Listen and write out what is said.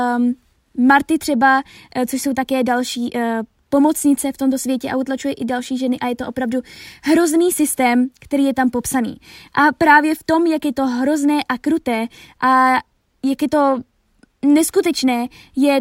um, Marty třeba, eh, což jsou také další uh, pomocnice v tomto světě a utlačuje i další ženy a je to opravdu hrozný systém, který je tam popsaný. A právě v tom, jak je to hrozné a kruté a jak je to neskutečné, je